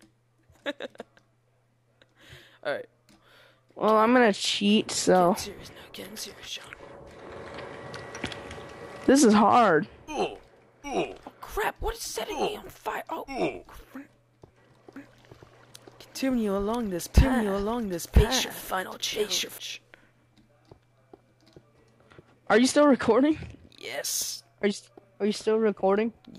Alright. Well, I'm gonna cheat, so. serious serious, Sean. This is hard. Oh, crap, what is setting me on fire? Oh, crap. Continue along this path to face your final challenge. Are you still recording? Yes. Are you, are you still recording?